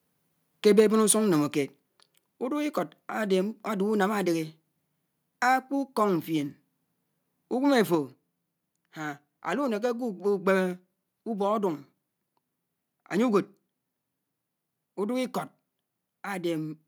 kébébéné usung nomo keed. Udúk ikọd ade unam adehe akpúkọng Fien, uñwém afọ, alunekeke úkpeme ubo aduñg anye uñwod. Uduk-ikod ade